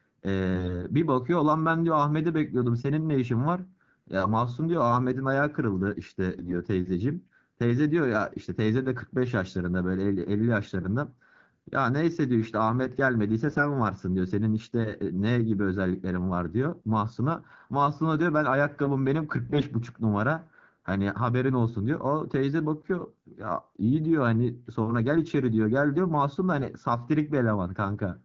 E, bir bakıyor lan ben diyor Ahmet'i bekliyordum. Senin ne işin var? Ya Mahsun diyor Ahmet'in ayağı kırıldı işte diyor teyzeciğim. Teyze diyor ya işte teyze de 45 yaşlarında böyle 50 50 yaşlarında. Ya neyse diyor işte Ahmet gelmediyse sen varsın diyor. Senin işte e, ne gibi özelliklerin var diyor Mahsun'a. Mahsun'a diyor ben ayakkabım benim 45 buçuk numara. Hani haberin olsun diyor. O teyze bakıyor ya iyi diyor hani sonra gel içeri diyor gel diyor. Mahsun da hani saftirik bir eleman kanka.